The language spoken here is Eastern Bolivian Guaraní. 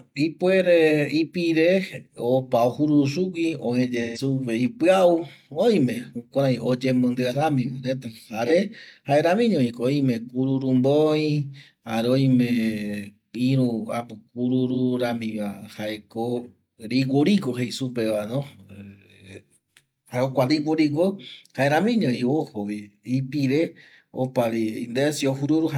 ipuere ipire opa ojururu sugui öeye supe ipiau oime jukurai oyemondia rami oureta jare jaeramiñoviko oime kururu mboi jare oime apo kururu ramiva jaeko riguoriguo jei supevano eh jae jokua riguoriguo jaeramiñovi opavi ipire indesi jare ojururu